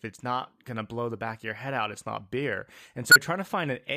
it's not going to blow the back of your head out, it's not beer. And so trying to find an